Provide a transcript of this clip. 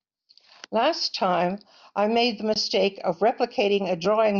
Last time, I made the mistake of replicating a drawing